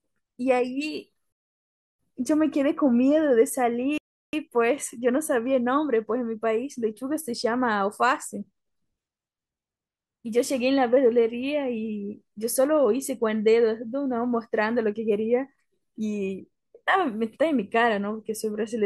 Y ahí yo me quedé con miedo de salir, pues yo no sabía el nombre, pues en mi país lechuga se llama alface. Y yo llegué en la verdulería y yo solo hice con dedos, ¿no? ¿no? Mostrando lo que quería. Y ah, me está en mi cara, ¿no? Porque soy brasileña.